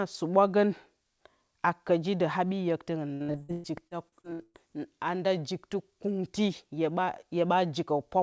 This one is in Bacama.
subwagǝ a kǝjidǝ haɓi yektɨngɨn anda jiktɨ kɨngti hyeɓa jikǝ